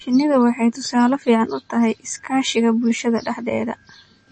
Shinnidu waxay tusaale fiican u tahay iskaashiga bulshada dhexdeeda.